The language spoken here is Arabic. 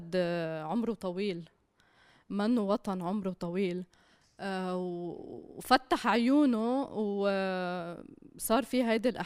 عمره طويل منه وطن عمره طويل آه، وفتح عيونه وصار في هيدي